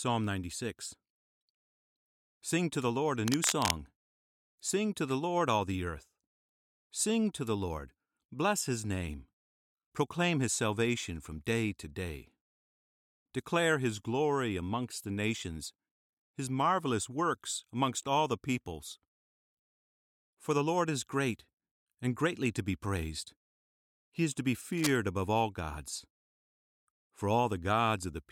Psalm 96. Sing to the Lord a new song. Sing to the Lord, all the earth. Sing to the Lord. Bless his name. Proclaim his salvation from day to day. Declare his glory amongst the nations, his marvelous works amongst all the peoples. For the Lord is great, and greatly to be praised. He is to be feared above all gods. For all the gods of the